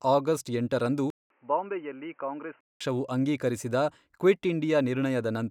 August ಎಂಟರಂದು, ಬಾಂಬೆಯಲ್ಲಿ ಕಾಂಗ್ರೆಸ್ ಪಕ್ಷವು ಅಂಗೀಕರಿಸಿದ ಕ್ವಿಟ್ ಇಂಡಿಯಾ ನಿರ್ಣಯದ